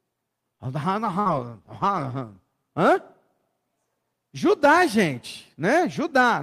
Hã? Judá, gente, né? Judá.